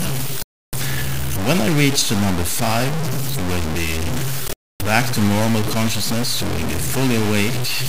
When I reach the number 5, you will be back to normal consciousness. You will be fully awake,